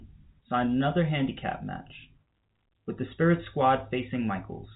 signed another handicap match, with The Spirit Squad facing Michaels.